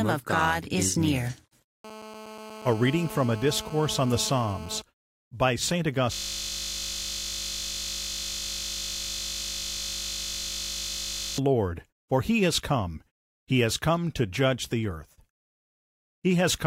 of God is near. A reading from a Discourse on the Psalms by St. Augustine, Lord, for he has come. He has come to judge the earth. He has